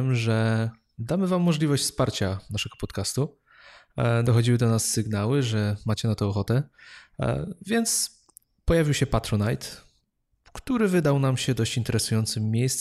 że damy wam możliwość wsparcia naszego podcastu. E, dochodziły do nas sygnały, że macie na to ochotę, e, więc pojawił się Patronite, który wydał nam się dość interesującym miejscem